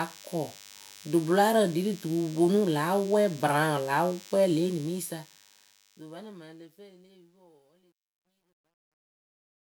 kɔ. Kɨto bʊlaarǝ ɖii rɨ tuu wu ponu láa wɛɛ braŋaŋ láa wɛɛ lě nimiisa. Kɨto vǝ́nɨŋ mɨŋ ǝ lǝ fɨ e le yee yupǝ wɔɔ, wǝ́ le kpii rɨ baŋba rɨ oyupɨwe,